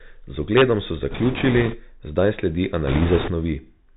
Z ogledom so zaključili, zdaj sledi analiza snovi.